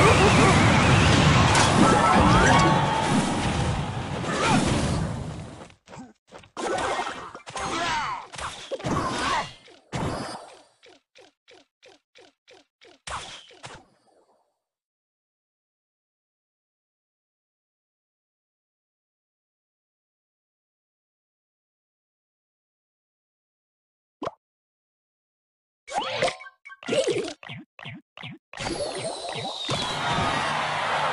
Thank you.